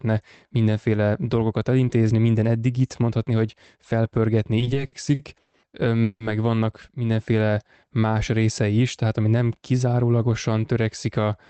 mindenféle dolgokat elintézni, minden itt mondhatni, hogy felpörgetni igyekszik, meg vannak mindenféle más részei is, tehát ami nem kizárólagosan törekszik a